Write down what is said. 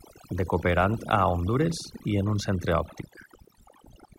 de cooperant a Hondures i en un centre òptic.